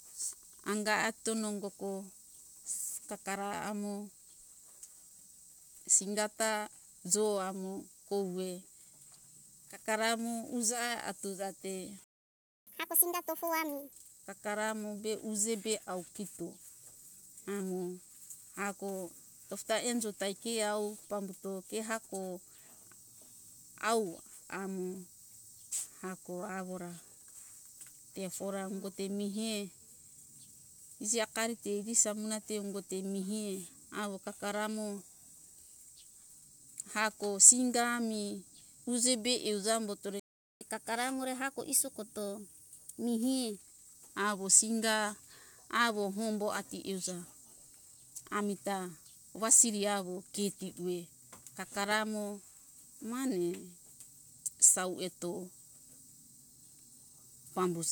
Anga ato nongo ko kakara amo singa ta jo amo kouwe kakara mo uja ai atujate ako singa tofo ami kakara amo be uje be au kito amo ako tofo ta enjo ta ke awo pambuto ke hako awo amo hako awora tefora ungote mihe iji akari te iji samunate ungo te mihe awo kakara mo hako singa ami uje be euja ambutore kakara amore hako isokoto mihie awo singa awo hombo ati iuja amita wasiri awo keti uwe kakara mo mane sau eto pambuza